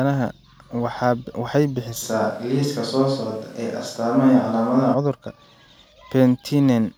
Aadanaha waxay bixisaa liiska soo socda ee astamaha iyo calaamadaha cudurka Penttinen